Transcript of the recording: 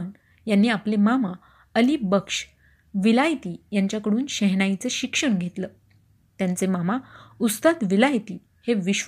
यांनी आपले मामा अली बख्श विलायती यांच्याकडून शेहनाईचं शिक्षण घेतलं त्यांचे मामा उस्ताद विलायती हे